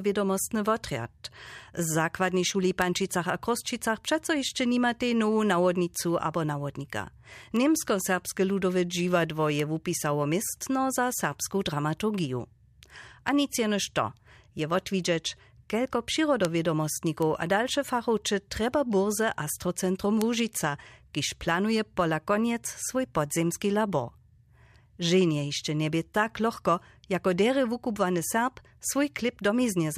kulturno-wiadomostny wotriat. Zakładni szuli Pańczycach a Krosczycach przeco jeszcze nie ma tej nawodnicu albo nawodnika. Niemsko-serbskie ludowe dziwa dwoje wupisało mistno za serbską dramaturgię. A nic to. Je odwidzieć, kelko przyrodowiadomostników a dalsze fachowczy trzeba burze Astrocentrum Wużica – kiż planuje polakoniec swój podziemski labo. Żenie jeszcze nie bie tak lochko, jako dery wukubwany Serb swój klip domiznie